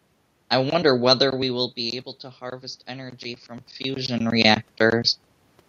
I wonder whether we will be able to harvest energy from fusion reactors.